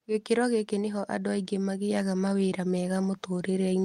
Gĩkĩro gĩkĩ nĩho andũ aingĩ magĩaga mawĩra mega mũtũrĩreinĩ.